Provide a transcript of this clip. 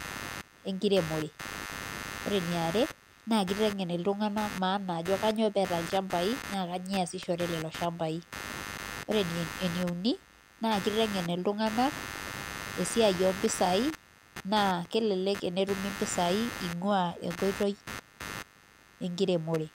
enkiremore. Ore eniare, naa kiteng'en iltung'anak maana ajo kanyioo peeta ilchambai, na kanyioo easishore lelo shambai. Ore eneuni, naa kiteng'en iltung'anak, esiai ompisai, naa kelelek enetumi mpisai ing'ua enkoitoi enkiremore.